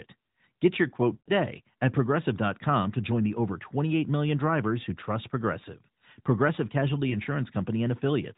Get your quote today at progressive.com to join the over 28 million drivers who trust Progressive. Progressive Casualty Insurance Company and Affiliates.